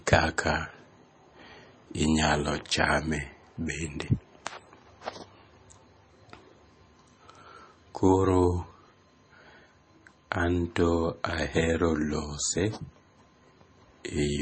kaka inyalo chame bende. Koro an to ahero lose eyo